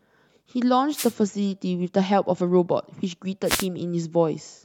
he launched the facility with the help of a robot which greeted him in his voice